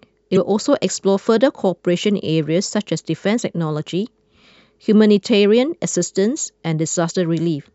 will also explore further cooperation areas such as defence technology humanitarian assistance and disaster relief